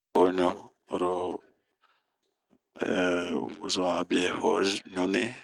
Hoɲu oro wozoma be hoɲun nih.